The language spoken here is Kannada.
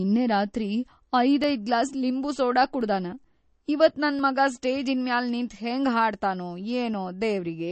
ನಿನ್ನೆ ರಾತ್ರಿ‌ ಐದೈದ್‌ ಗ್ಲಾಸ್‌ ಲಿಂಬು ಸೋಡಾ ಕುಡ್ದಾನ, ಇವತ್ ನನ್‌ ಮಗಾ ಸ್ಟೇಜಿನ್‌ ಮ್ಯಾಲ್‌ ನಿಂತ್‌ ಹೆಂಗ ಹಾಡ್ತಾನೋ ಏನೋ ದೇವ್ರಿಗೇ